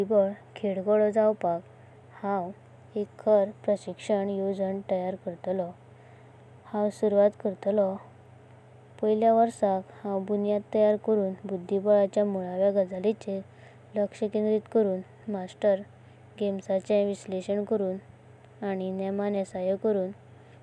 खेळगडो। जावपाकां हांव एक खरां प्रशिक्षण येवजणां तयरां करातलों। हांव सुरावता करातलोम पायल्यार वरसा भुनायाद तयारा करून। बुद्धिबाळाच्या मुलाव्या गजालिंचेर लक्ष केंद्रित करून। मास्टर विश्लेषण करून आनी नेमण येसायो करून।